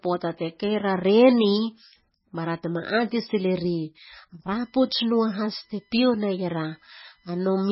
poata te kerereni bara tema atesileri ara pouts nuahas te pioneiera niomi